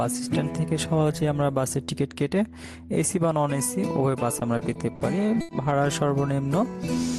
bus stand থেকে সহজে আমরা বাসের টিকিট কেটে এসি বা নন এসি ওভাবে বাস আমরা পেতে পারি ভাড়া সর্বনিম্ন